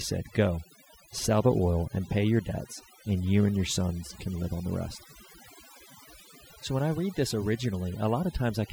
said, Go, sell the oil and pay your debts, and you and your sons can live on the rest. So when I read this originally, a lot of times I